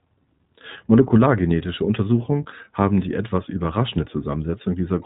Molekulargenetische Untersuchungen haben die etwas überraschende Zusammensetzung dieser